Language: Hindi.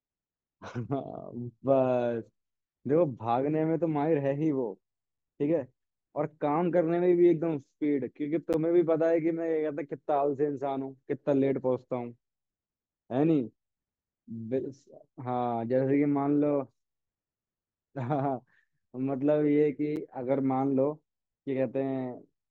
बस देखो भागने में तो माहिर है ही वो ठीक है और काम करने में भी एकदम स्पीड क्योंकि तुम्हें भी पता है कि मैं ये कहता कितना आलसी इंसान हूँ कितना लेट पहुंचता हूँ है नहीं बिल- हाँ जैसे कि मान लो हाँ मतलब ये कि अगर मान लो कि कहते हैं